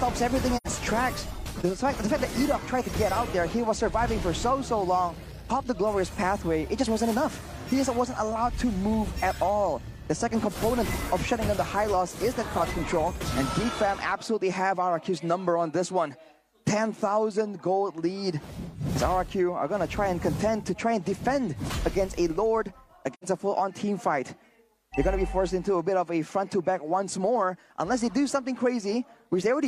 stops everything in its tracks. The fact, the fact that Edok tried to get out there, he was surviving for so, so long. Pop the glorious pathway, it just wasn't enough. He just wasn't allowed to move at all. The second component of shutting down the high loss is that crowd control, and Fam absolutely have RRQ's number on this one. 10,000 gold lead as RRQ are gonna try and contend to try and defend against a Lord, against a full-on team fight. They're going to be forced into a bit of a front-to-back once more, unless they do something crazy, which they already